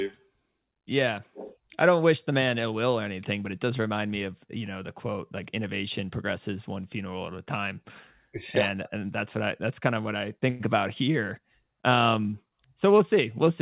Yeah. I don't wish the man ill will or anything, but it does remind me of, you know, the quote like innovation progresses one funeral at a time. Yeah. And and that's what I that's kind of what I think about here. Um so we'll see. We'll